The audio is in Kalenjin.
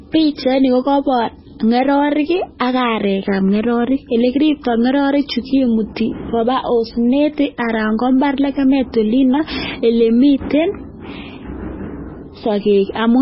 Pichaini kogobor ng'ororek ii ak arek ab ng'ororek. Ele kiripto ng'ororechu, kimuti koba osnet anan ko mbar legemet olino ele miten sogek, amun